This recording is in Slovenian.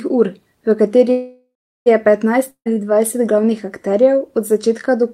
ur, v kateri je petnajst ali dvajset glavnih akterjev od začetka do